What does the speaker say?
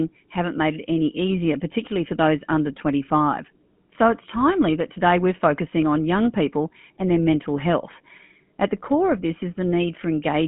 haven't made it any easier, particularly for those under 25. So it's timely that today we're focusing on young people and their mental health. At the core of this is the need for engagement